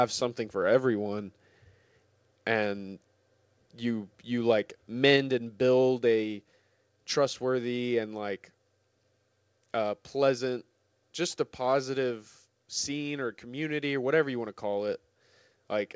something for everyone and you you like mend and build a trustworthy and like uh, pleasant, just a positive scene or community or whatever you want to call it. Like,